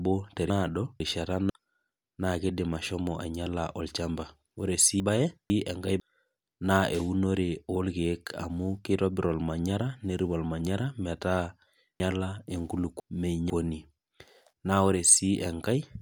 terishata naado, naa keidim ashomo ainyala olchampa. Ore sii enkai baye, naa eunore oolkeek amu keitobir olmanyara metaa meinyala enkulukuoni. Naa ore sii enkai